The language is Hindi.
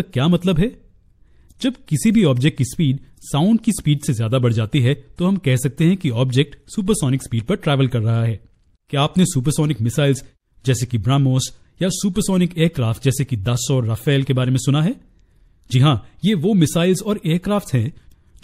क्या मतलब है जब किसी भी ऑब्जेक्ट की स्पीड साउंड की स्पीड से ज़्यादा बढ़ जाती है तो हम कह सकते हैं कि ऑब्जेक्ट सुपरसोनिक स्पीड पर ट्रैवल कर रहा है क्या आपने सुपरसोनिक मिसाइल्स जैसे कि ब्रह्मोस या सुपरसोनिक एयरक्राफ्ट जैसे कि दस और राफेल के बारे में सुना है जी हाँ ये वो मिसाइल्स और एयरक्राफ्ट हैं